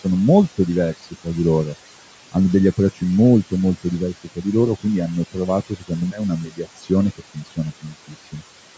sono molto diversi fra di loro, hanno degli approcci molto molto diversi fra di loro, quindi hanno trovato secondo me una mediazione che funziona tantissimo.